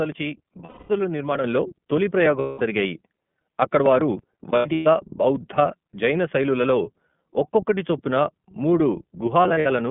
తొలిచి భవంతుల నిర్మాణంలో తొలి ప్రయోగాలు జరిగాయి, అక్కడ వారు వైదిక, బౌద్ధ, జైన శైలులలో ఒక్కొక్కటి చొప్పున మూడు గుహాలయాలను